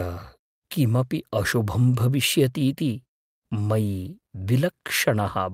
किमपि अशुभं भविष्यतीति मयि विलक्षणः